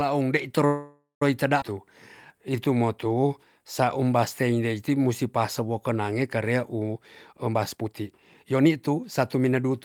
melaung dei toroit te dau tu. ni tu mo tu sa umbas teindei ti musi pasewoken nange kere um embas putik. yo ni tu satu minedutu